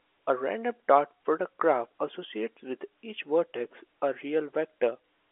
A random dot-product graph associates with each vertex a real vector.